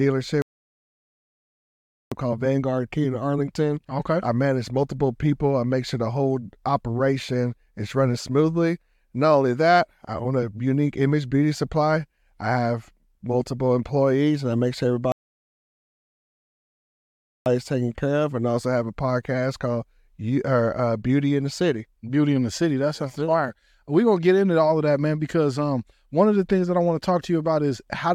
dealership called mm-hmm. Vandergriff Kia in Arlington. Okay. I manage multiple people. I make sure the whole operation is running smoothly. Not only that, I own a unique image beauty supply. I have multiple employees, and I make sure everybody's taken care of. And also have a podcast called you, Are uh, Beauty in the City. Beauty in the City. That's fire. We're gonna get into all of that, man, because um, one of the things that I want to talk to you about is how